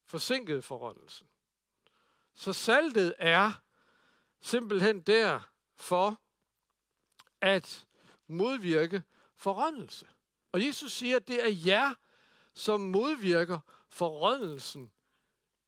forsinkede forrådnelsen. Så saltet er simpelthen der for at modvirke forrådnelse. Og Jesus siger, at det er jer, som modvirker forrådnelsen